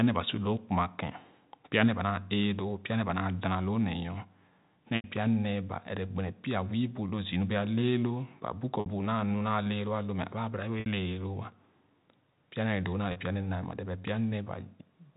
nee ba sor loo kuma ken pya nee ba naa ééloo pya nee baa naa dana loo nee nyo nee pya ne ba ɛrɛ gbene pia wü bu kɔ bu naa nu naa lɛɛ loo alo mɛ aba abare wɛɛ lee loo pya nee ale doowa nee pya nee mda ɛnma dee but pya nee ba bu